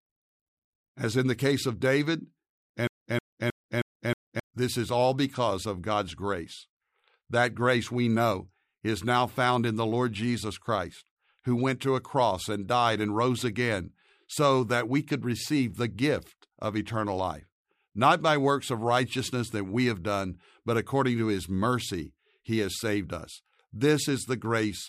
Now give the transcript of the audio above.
As in the case of David, and this is all because of God's grace. That grace we know is now found in the Lord Jesus Christ, who went to a cross and died and rose again so that we could receive the gift of eternal life not by works of righteousness that we have done, but according to his mercy, he has saved us. This is the grace